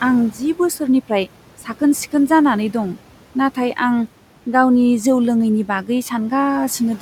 आं जि बोसोरनिफ्राय साखोन सिखोन जानानै दं, नाथाय आं गावनि जौ लोङैनि बागै सानगासिनो